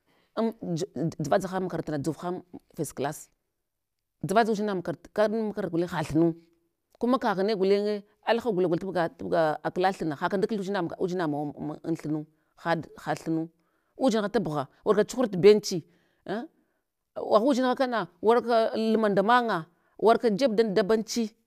an ja, ja dzavadzahan makarantana dzovhan first class. Ddzava udzinamun makaranta kakɗal makaranta gulen hathunu, kuna kaghine gulenye alaha gula gula jubga, tubga kla thina. Hagun da kal judzinamag udzinamawun ma an thinu, had, hathumi uzdinha tabgha, wurka chuhurtu beruhi an agha uzdinha kana warka luma nda man'nga, warka jeb dan dabanchi,